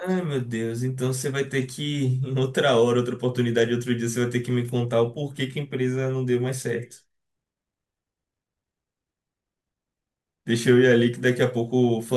Ai, meu Deus, então você vai ter que, em outra hora, outra oportunidade, outro dia, você vai ter que me contar o porquê que a empresa não deu mais certo. Deixa eu ir ali que daqui a pouco o